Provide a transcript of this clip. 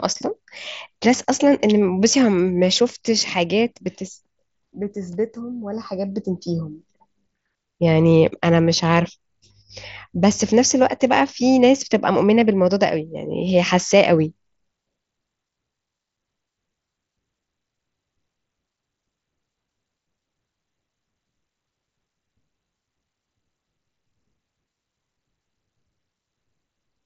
اصلا بلس اصلا ان بصي هم ما شفتش حاجات بتس... بتثبتهم ولا حاجات بتنفيهم يعني انا مش عارفه بس في نفس الوقت بقى في ناس بتبقى مؤمنة بالموضوع ده قوي يعني هي حاساه قوي